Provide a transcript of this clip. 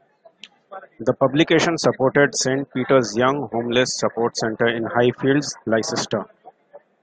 The publication supported Saint Peter's Young Homeless Support Centre in Highfields, Leicester.